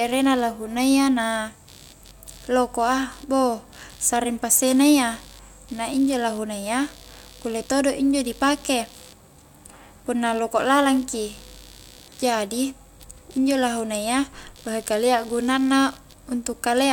erena lahunayya na loko' a bou sarring passena iya na injo lahunayya kulle todo injo di pake punna loko' lalang ki jadi injo lahunayya lohe kalia gunanna untu kalea